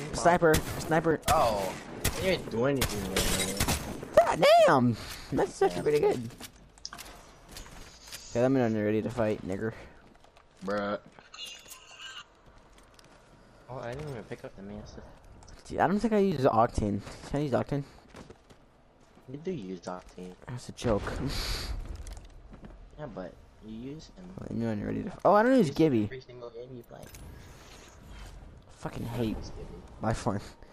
Sniper! Sniper! Oh, you didn't do anything. God damn! That's actually pretty good. Okay, let me know when you're ready to fight, nigger. Bruh. Oh, I didn't even pick up the Mastiff. Dude, I don't think I use Octane. Can I use Octane? You do use Octane. That's a joke. yeah, but you use him. Let me know when you're ready to. Oh, I don't use, Gibby. Every single game you play. Fucking hate my phone.